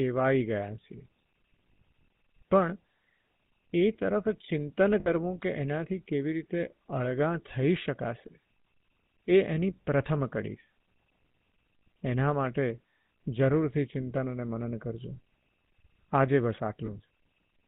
ટેવાઈ ગયા છીએ પણ એ તરફ ચિંતન કરવું કે એનાથી કેવી રીતે અળગા થઈ શકાશે એ એની પ્રથમ કડી છે એના માટે જરૂરથી ચિંતન અને મનન કરજો આજે બસ આટલું જ